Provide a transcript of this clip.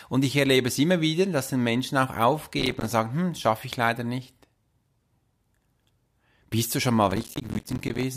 Und ich erlebe es immer wieder, dass den Menschen auch aufgeben und sagen, hm, schaffe ich leider nicht. Bist du schon mal richtig wütend gewesen?